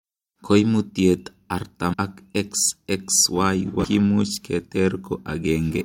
Koimutiet artam ak XXYY kimuch keker ko agenge